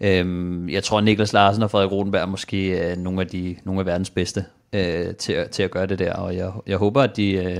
Øh, jeg tror, Niklas Larsen og Frederik Runeberg er måske øh, nogle, af de, nogle af verdens bedste øh, til, til at gøre det der, og jeg, jeg håber, at de øh,